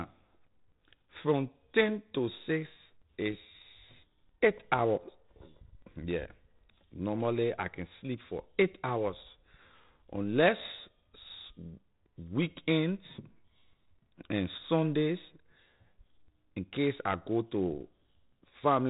from ten to six is eight hour yeah normally I can sleep for eight hours unless weekends and sundays in case I go to family